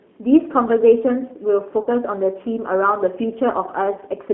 these conversations will focus on the theme around the Future of us